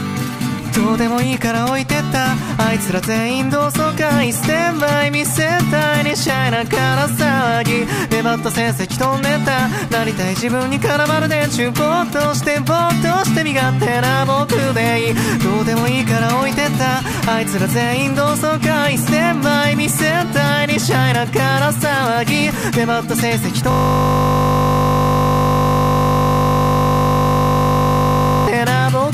どうでもいいから置いてったあいつら全員同窓会ステンバイ見せたいにシャイなから騒ぎ粘った成績止めたなりたい自分に絡まるで中ぼーっとしてぼっとして身勝手な僕でいいどうでもいいから置いてったあいつら全員同窓会ステンバイ見せたいにシャイなから騒ぎ粘った成績止手な僕